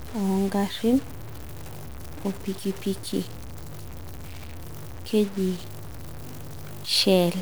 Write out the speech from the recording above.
ogarrin o pikipiki. Keji Shell.